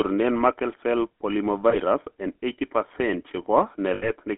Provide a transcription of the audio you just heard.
Kigenyorunen Merkel cell polyomavirus en 80% chepo neret